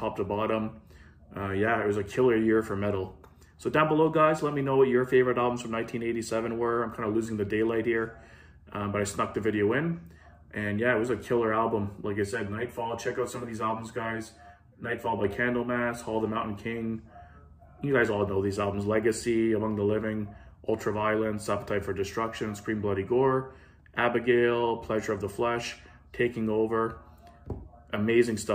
top to bottom. Uh, yeah, it was a killer year for metal. So down below, guys, let me know what your favorite albums from 1987 were. I'm kind of losing the daylight here, um, but I snuck the video in. And yeah, it was a killer album. Like I said, Nightfall, check out some of these albums, guys. Nightfall by Candlemass, Hall of the Mountain King. You guys all know these albums. Legacy, Among the Living, Ultraviolence, Appetite for Destruction, Scream Bloody Gore. Abigail, Pleasure of the Flesh, Taking Over. Amazing stuff